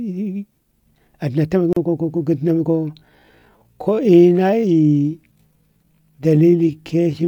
nata ko dalili kesi